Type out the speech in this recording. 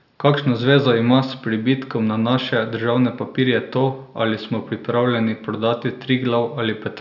Kakšno zvezo ima s pribitkom na naše državne papirje to, ali smo pripravljeni prodati Triglav ali